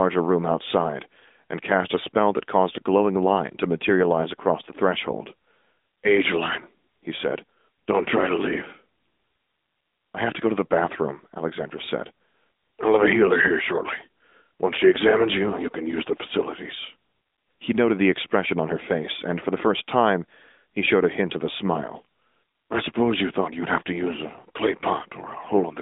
larger room outside and cast a spell that caused a glowing line to materialize across the threshold. Ageline, he said, don't try to leave. I have to go to the bathroom, Alexandra said. I'll have a healer here shortly. Once she examines you, you can use the facilities. He noted the expression on her face, and for the first time, he showed a hint of a smile. I suppose you thought you'd have to use a clay pot or a hole in the